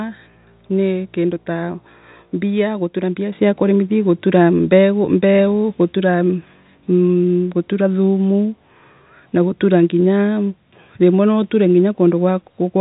ni kindu ta mbia gutura mbia sia kurimithia gutura mbeu mbeu gutura mmh gutura thumu na gutura nginya rimwe no uture nginya kundu kwa